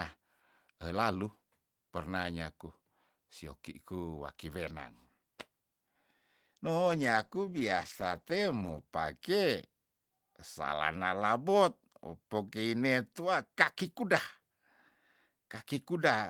elalu perna nyaku sioki ku waki wernang noh nyaku biasa temo pake salana labot opokei netuak kaki kuda, kaki kuda